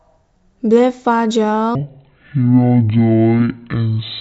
Blephagel Hirudoid and